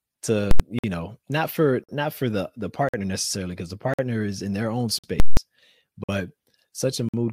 to, you know, not for, not for the, the partner necessarily, because the partner is in their own space, but such a mood